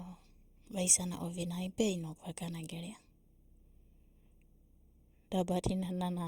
vaisana ovinai be inoku ai vagana gerea. Da badina nana